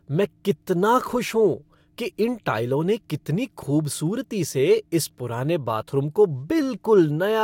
मैं कितना खुश हूँ कि इन टाइलों ने कितनी खूबसूरती से इस पुराने बाथरूम को बिलकुल नया